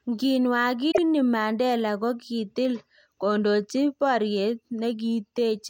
Nkinwaakit Winnie Mandela kokitiil kondochi baryeet nekiteechen